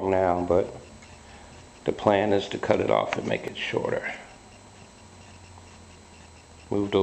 now, but the plan is to cut it off and make it shorter. Move